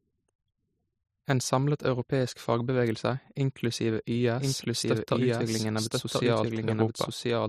En samlet europeisk fagbevegelse, inklusive YS, støtter utviklingen av et sosialt Europa.